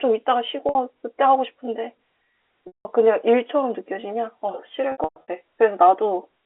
좀 이따가 쉬고, 그때 하고 싶은데. 어, 막 그냥 일처럼 느껴지면, 어, 싫을 것 같아. 그래서 나도